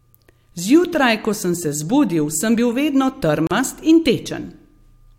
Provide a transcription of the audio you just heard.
Zjutraj, ko sem se zbudil, sem bil vedno trmast in tečen.